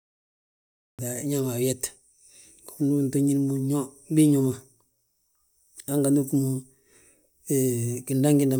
tíng ñaa ma ayet. Ndu uto ñín mo nyo, biin yo ma, hanganti ugí mo gindaŋ giinda